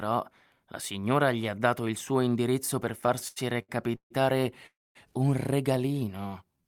però, la signora gli ha dato il suo indirizzo per farsi recapitare un regalino.